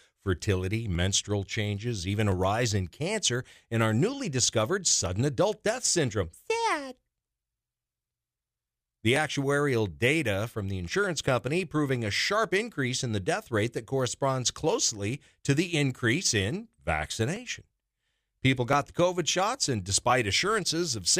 fertility, menstrual changes, even a rise in cancer, and our newly discovered sudden adult death syndrome. Sad. The actuarial data from the insurance company proving a sharp increase in the death rate that corresponds closely to the increase in vaccination. People got the COVID shots, and despite assurances of